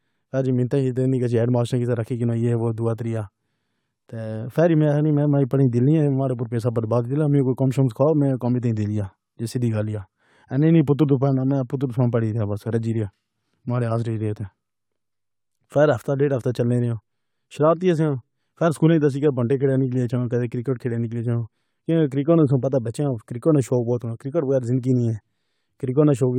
نہیں کہتے۔ ہیڈماسٹر کی طرح کہ یہ دواری ہے۔ پھری میں نہیں میں پڑھی دلی میں۔ پورے پیسے پر بات کرنی ہو تو کم سے کم کھاؤ۔ میں کم ہی نہیں دے رہا ہے سیدھی گالیاں نہیں نہیں پوچھو تو میں تو پڑھ رہا بس ہرجیریا مار آج رہے تھے۔ پھر ہفتہ ڈھیر ہفتہ چلنے دیا۔ شروعات ہی ایسا پھر سے بند کر دیا۔ نہیں چاہا۔ کیا کرکٹ کھلانے کے لیے جاؤ کرکٹ سے پتا بچہ کرکٹ میں شوق بہت کرکٹ بغیر زندگی نہیں ہے۔ کرکٹرز کو بھی